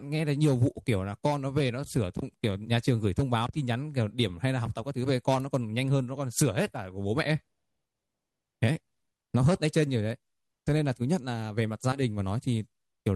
nghe thấy nhiều vụ kiểu là con nó về nó sửa thông, kiểu nhà trường gửi thông báo tin nhắn kiểu điểm hay là học tập các thứ về con nó còn nhanh hơn nó còn sửa hết cả của bố mẹ ấy. đấy nó hớt tay chân nhiều đấy cho nên là thứ nhất là về mặt gia đình mà nói thì kiểu